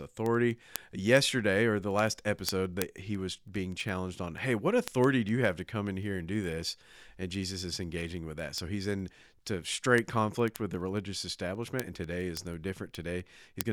authority. Yesterday, or the last episode, that he was being challenged on, hey, what authority do you have to come in here and do this? And Jesus is engaging with that. So he's in to straight conflict with the religious establishment, and today is no different. Today, he's going